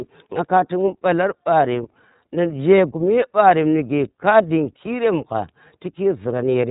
nna ka tik mun ɓalar mɓaren ni me mɓarem ni ge ka ding ki rem nga tiki ziiranya